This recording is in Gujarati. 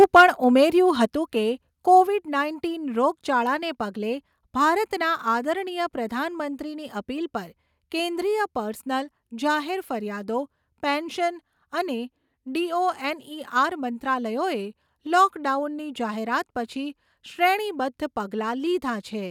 પણ ઉમેર્યું હતું કે, કોવિડ નાઇન્ટીન રોગચાળાને પગલે ભારતના આદરણીય પ્રધાનમંત્રીની અપીલ પર કેન્દ્રીય પર્સનલ, જાહેર ફરિયાદો, પેન્શન અને ડીઓએનઇઆર મંત્રાલયોએ લોકડાઉનની જાહેરાત પછી શ્રેણીબદ્ધ પગલાં લીધા છે.